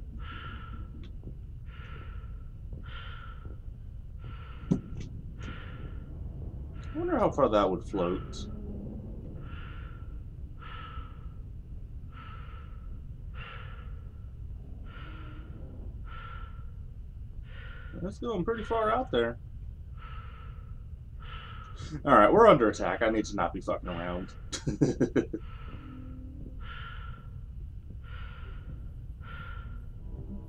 wonder how far that would float. That's going pretty far out there. Alright, we're under attack. I need to not be fucking around.